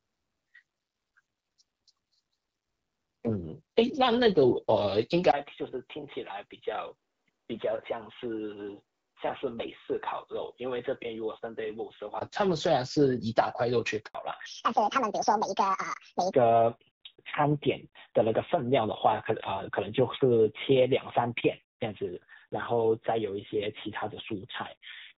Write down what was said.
嗯，诶，那那个呃，应该就是听起来比较比较像是像是美式烤肉，因为这边如果 s 对 n d 的话，他们虽然是一大块肉去烤啦，但是他们比如说每一个呃每一个餐点的那个分量的话，可呃可能就是切两三片这样子，然后再有一些其他的蔬菜，